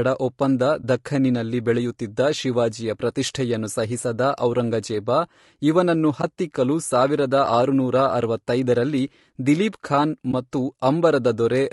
ಒಪ್ಪಂದ ದಖ್ಖನ್ನಿನಲ್ಲಿ ಬೆಳೆಯುತ್ತಿದ್ದ ಶಿವಾಜಿಯ ಪ್ರತಿಷ್ಠೆಯನ್ನು ಸಹಿಸದ ಔರಂಗಜೇಬ ಇವನನ್ನು ಹತ್ತಿಕ್ಕಲು ಸಾವಿರದ ಆರುನೂರ ಅರವತ್ತೈದರಲ್ಲಿ, ದಿಲೀಪ್ ಖಾನ್ ಮತ್ತು ಅಂಬರದ ದೊರೆ